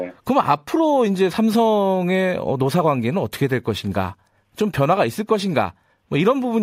그럼 앞으로 이제 삼성의 어, 노사 관계는 어떻게 될 것인가? 좀 변화가 있을 것인가? 뭐 이런 부분이